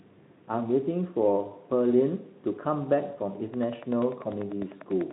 I'm waiting for Perley to come back from International Community School